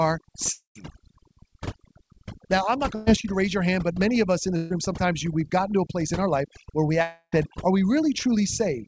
are saved. Now, I'm not going to ask you to raise your hand, but many of us in this room, sometimes you, we've gotten to a place in our life where we said, Are we really truly saved?